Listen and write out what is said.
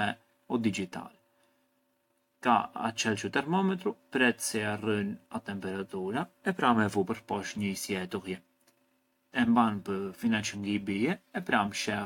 u digitali, ka çelsh u termometru, pret se jarrën a temperatura e pranë e vu përposh njëi sietullje, e mban fina çë ngë i bie e pra’ sheh